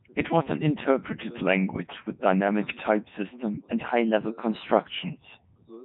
It was an interpreted language with dynamic type system and high level constructions.